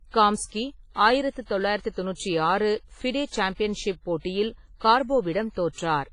காம்ஸ்கி ஆயிரத்து தொள்ளாயிரத்தி தொண்ணூற்றி ஆறு ஃபிடே சாம்பியன்ஷிப் போட்டியில் கார்போவிடம் தோற்றார்.